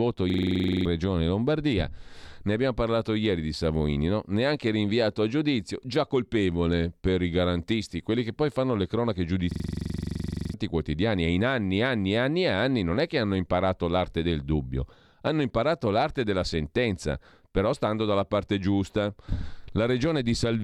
voto Regione Lombardia. Ne abbiamo parlato ieri di Savoini, no? Neanche rinviato a giudizio, già colpevole per i garantisti, quelli che poi fanno le cronache giudiziarie quotidiani e in anni, anni, anni e anni non è che hanno imparato l'arte del dubbio, hanno imparato l'arte della sentenza, però stando dalla parte giusta. La regione di